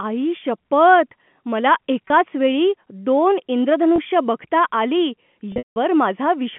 आईशपथ, मला एकाच वेळी दोन इंद्रधनुष्य बघता आली यावर माझा